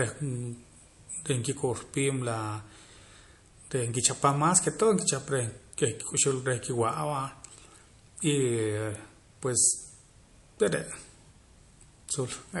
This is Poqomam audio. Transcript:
reh nkikorpiim la reh nkichap mas ke todo nkichap reh kik'uxul reh nkiwa'a y pues re' re'